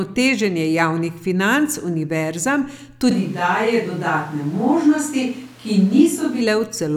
uravnoteženje javnih financ univerzam tudi daje dodatne možnosti, ki niso bile v